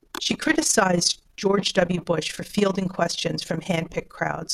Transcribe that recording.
She criticized George W. Bush for fielding questions from hand-picked crowds.